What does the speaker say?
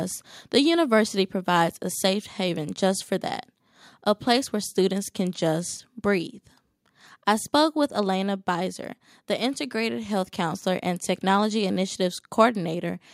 us, the university provides a safe haven just for that, a place where students can just breathe. I spoke with Elena Beiser, the Integrated Health Counselor and Technology Initiatives Coordinator